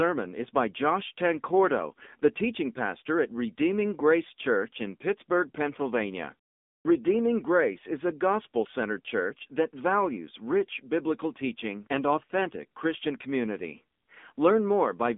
sermon is by Josh Tancordo, the teaching pastor at Redeeming Grace Church in Pittsburgh, Pennsylvania. Redeeming Grace is a gospel centered church that values rich biblical teaching and authentic Christian community. Learn more by